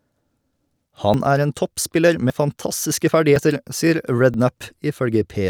Han er en toppspiller med fantastiske ferdigheter, sier Redknapp, ifølge PA.